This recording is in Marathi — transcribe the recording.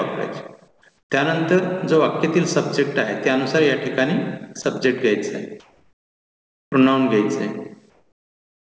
वापरायचे त्यानंतर जो वाक्यातील सब्जेक्ट आहे त्यानुसार या ठिकाणी सब्जेक्ट घ्यायचं आहे प्रोनाऊन घ्यायचं आहे